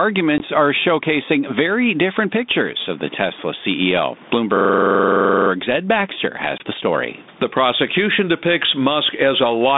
arguments are showcasing very different pictures of the Tesla CEO. Bloomberg's Ed Baxter has the story. The prosecution depicts Musk as a liar